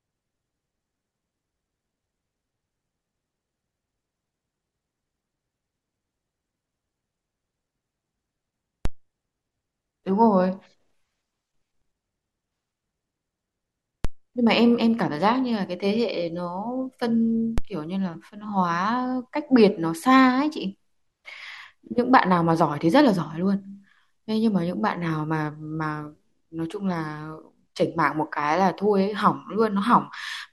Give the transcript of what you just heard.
đúng rồi nhưng mà em em cảm giác như là cái thế hệ nó phân kiểu như là phân hóa cách biệt nó xa ấy chị những bạn nào mà giỏi thì rất là giỏi luôn thế nhưng mà những bạn nào mà mà nói chung là chỉnh mạng một cái là thôi ấy, hỏng luôn nó hỏng